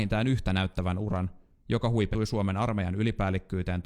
vähintään yhtä näyttävän uran, joka huipentui Suomen armeijan ylipäällikkyyteen